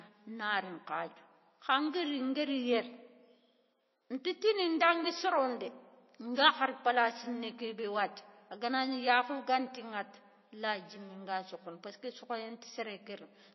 na ri nkhadiou, kha ngari ngari yéré, nti tini ndagui soro ndé, nga hari palassiné ké bé wathia, a ga na gni yakho ganti ŋata, lay djimi nga sokhono paské sokhoyé nti séré kérini,